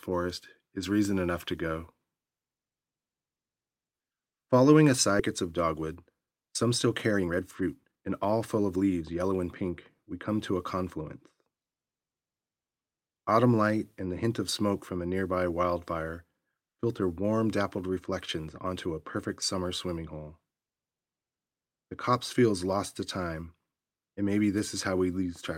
forest, is reason enough to go. Following a side thickets of dogwood, some still carrying red fruit, and all full of leaves yellow and pink, we come to a confluence. Autumn light and the hint of smoke from a nearby wildfire filter warm, dappled reflections onto a perfect summer swimming hole. The copse feels lost to time, and maybe this is how we lose track